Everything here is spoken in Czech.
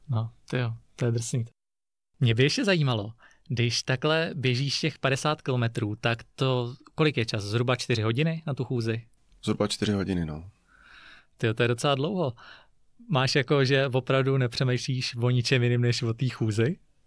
no, to jo, to je drsný. Mě by ještě zajímalo, když takhle běžíš těch 50 kilometrů, tak to kolik je čas? Zhruba 4 hodiny na tu chůzi? Zhruba 4 hodiny, no. Ty, to je docela dlouho. Máš jako, že opravdu nepřemýšlíš o ničem jiným než o té chůzi?